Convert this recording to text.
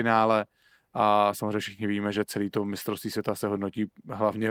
a samozřejmě všichni víme, že celý to mistrovství světa se hodnotí hlavně